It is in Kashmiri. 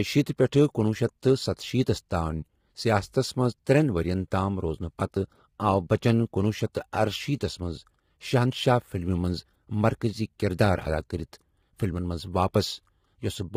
ژُشیٖتھ پٮ۪ٹھ کنُۄہُ شیتھ تہٕ ستشیٖتھ تھس تام سِیاستَس منٛز ترٛین ؤرین تام روزنہٕ پتہٕ، آو بَچن کنُۄہُ شیتھ تہٕ ارشیٖتھ تھس منٛز شَہنشاہ فِلمہِ منٛز مركزی کِردار ادا كرِتھ فِلمن منٛز واپس، ، یۄسہٕ